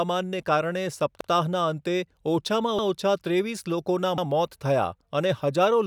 હવામાનને કારણે સપ્તાહના અંતે ઓછામાં ઓછા ત્રેવીસ લોકોના મોત થયા અને હજારો